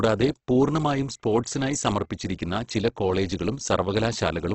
കൂടാതെ, പൂർണ്ണമായും സ്പോർട്സിനായി സമർപ്പിച്ചിരിക്കുന്ന ചില കോളേജുകളും സർവ്വകലാശാലകളും